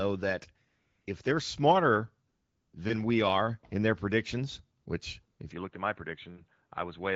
know that if they're smarter than we are in their predictions, which if you looked at my prediction, I was way